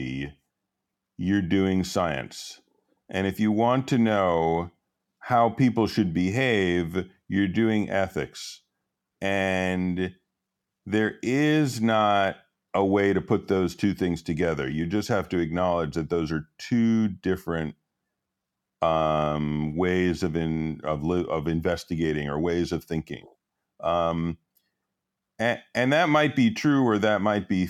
be you're doing science and if you want to know how people should behave you're doing ethics and there is not a way to put those two things together. You just have to acknowledge that those are two different um, ways of in of of investigating or ways of thinking. Um, and, and that might be true or that might be